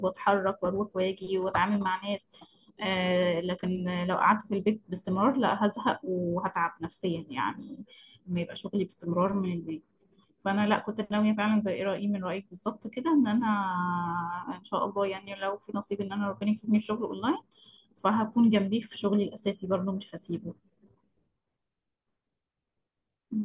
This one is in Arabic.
واتحرك واروح واجي واتعامل مع ناس آه لكن لو قعدت في البيت باستمرار لا هزهق وهتعب نفسيا يعني لما يبقى شغلي باستمرار من البيت فانا لا كنت ناويه فعلا زي ايه رايي من رايك بالظبط كده ان انا ان شاء الله يعني لو في نصيب ان انا ربنا يكرمني في شغل اونلاين فهكون جنبيه في شغلي الاساسي برضه مش هسيبه